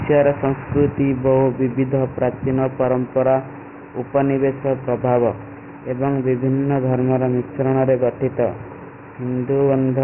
ସଂସ୍କୁରୁତି ବହୁ ଵିଭିଦ ପ୍ରାଚିନ ପରଂପରା, ଉପନିଵେଶ ପ୍ରଭାଵ ଏବଂଗ ଵିଭିନ୍ନ ଧର୍ମର ମିଶ୍ରଣରେ ଗଟିତ। ହିଂଦୁ, ଅଂଧଵ